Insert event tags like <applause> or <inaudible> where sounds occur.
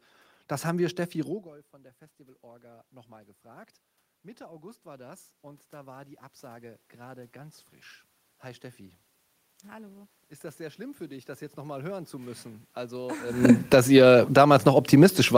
das haben wir Steffi Rogol von der Festival Orga nochmal gefragt. Mitte August war das und da war die Absage gerade ganz frisch. Hi Steffi. Hallo. Ist das sehr schlimm für dich, das jetzt nochmal hören zu müssen? Also, <laughs> ähm, dass ihr damals noch optimistisch wart, das